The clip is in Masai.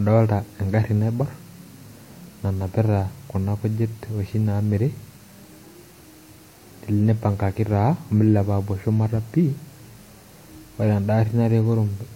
adolta engarri naiborr nanapita kuna kujit oshi naamiri ele nipangaki taa omilepa apuo shumata pii ore enda arri natii kurum